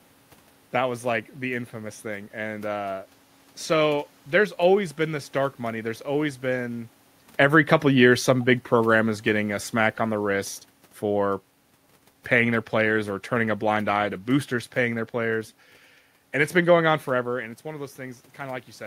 that was like the infamous thing. And uh, so there's always been this dark money. There's always been every couple years some big program is getting a smack on the wrist for paying their players or turning a blind eye to boosters paying their players. And it's been going on forever. And it's one of those things, kind of like you said,